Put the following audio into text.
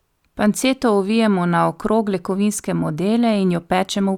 Panceto ovijemo na okrogle kovinske modele in jo pečemo